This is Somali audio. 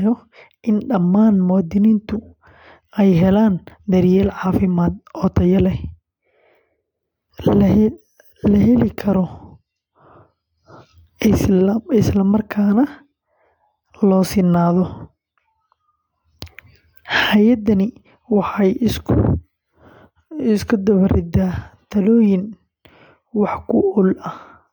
in dhammaan muwaadiniintu helaan daryeel caafimaad oo tayo leh, la heli karo, isla markaana loo sinnaado; hay’addani waxay isku dubariddaa talaabooyin wax ku ool ah